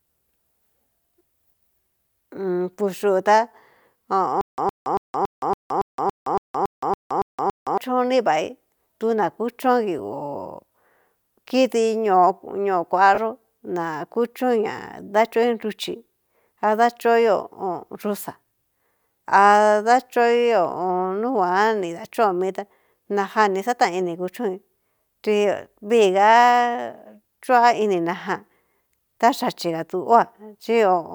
Pus yú ta ho o nrachón nrivaí, tu na kuchonngi hú kidi ñóo ñóo kuayó na kuchoin ña dachoí nruchí, adachói yuxá ha dachoi ho o on. nunguan ni dachó mi tá, najan ni xataini kuchoin chi viiga choá ini na jan ta yaxhiga tu ho'a xhina